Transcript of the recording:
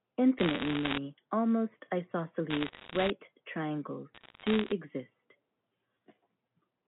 infinitely many "almost-isosceles" right triangles do exist.